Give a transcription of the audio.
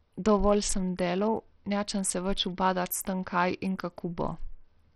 Dovolj sem delal, nočem se več ubadati s tem, kaj in kako bo.